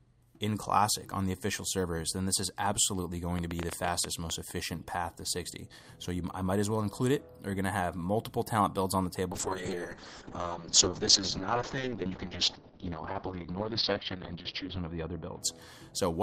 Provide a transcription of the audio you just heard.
in Classic on the official servers, then this is absolutely going to be the fastest, most efficient path to 60. So you, I might as well include it. You're going to have multiple talent builds on the table for you here. Um, so if this is not a thing, then you can just, you know, happily ignore this section and just choose one of the other builds. So what